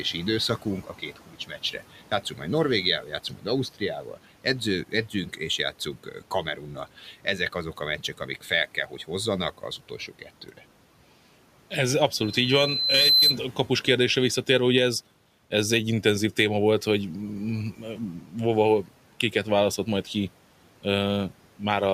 időszakunk a két kulcsmeccsre. Játszunk majd Norvégiával, játszunk majd Ausztriával, edző, edzünk és játszunk Kamerunnal. Ezek azok a meccsek, amik fel kell, hogy hozzanak az utolsó kettőre. Ez abszolút így van. Egyébként a kapus kérdése visszatér, hogy ez, ez egy intenzív téma volt, hogy vova mm, mm, mm, kiket választott majd ki már a